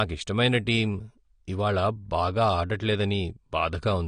నాకిష్టమైన టీమ్ ఇవాళ్ళ బాగా ఆడట్లేదని బాధగా ఉంది.